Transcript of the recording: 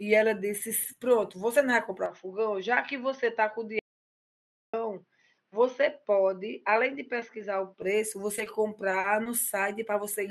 e ela disse: pronto, você não vai comprar o fogão? Já que você está com o dinheiro fogão, você pode, além de pesquisar o preço, você comprar no site para você